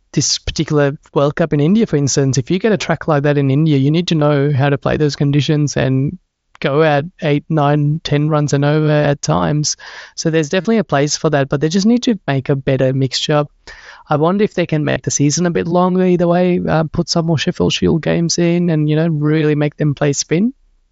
this particular World Cup in India, for instance, if you get a track like that in India, you need to know how to play those conditions and go at eight, nine, ten runs and over at times. So there's definitely a place for that, but they just need to make a better mixture. I wonder if they can make the season a bit longer either way, uh, put some more Sheffield Shield games in and, you know, really make them play spin.